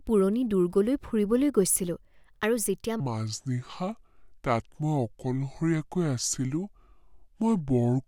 পুৰণি দুৰ্গলৈ ফুৰিবলৈ গৈছিলোঁ আৰু যেতিয়া মাজনিশা তাত মই অকলশৰীয়াকৈ আছিলো, মই